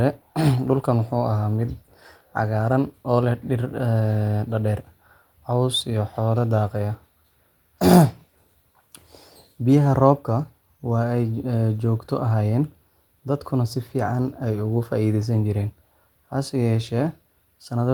dhulkan wuxuu ahaa mid cagaaran oo leh dhir dhaadheer, caws iyo xoolo daaqaya. Biyaha roobku waa ay joogto ahaayeen, dadkuna si fiican bay uga faa'iidaysan jireen. Hase yeeshee, sanado